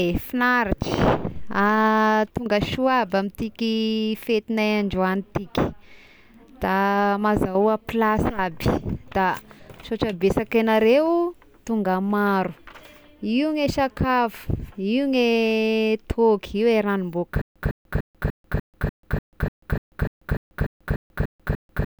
finaritry tongasoa aby amin'ity ki fetignay androany ty ky, da mazahoa plasy aby, da sotra besaky agnareo tonga maro, io gne sakafo, io gne tôky, io gne ranom-boankazo,